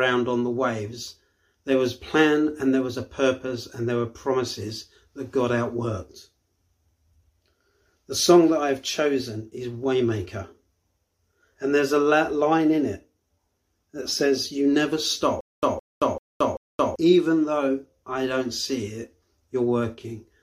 around on the waves. There was plan and there was a purpose and there were promises that God outworked. The song that I've chosen is Waymaker. And there's a line in it that says, you never stop even though I don't see it, you're working.